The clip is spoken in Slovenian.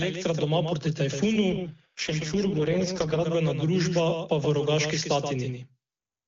Elektra doma proti Tajfunu, Šenčur Gorenjska gradbena družba pa v Rogaški Slatini.